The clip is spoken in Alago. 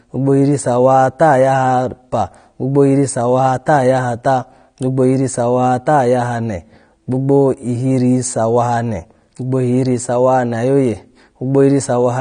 gbogbo ihiri sawahata ayahapa, gbogbo ihiri sawahata ayahata, gbogbo ihiri sawahata ayahane, gbogbo ihiri sawahane, gbogbo ihiri sawahane ayoye, gbogbo ihiri sawahane